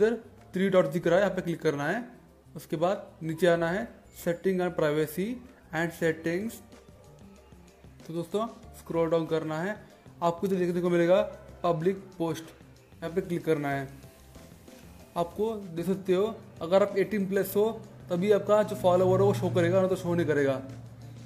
इधर three dot दिख रहा है यहाँ पे क्लिक करना है उसके बाद नीचे आना है setting and privacy and settings तो दोस्तों स्क्रॉल डाउन करना है आपको इधर देखने को मिलेगा पब्लिक पोस्ट यहाँ पे क्लिक करना है आपको देख सकते हो अगर आप 18 प्लस हो तभी आपका जो फॉलोवर हो वो शो करेगा ना तो शो नहीं करेगा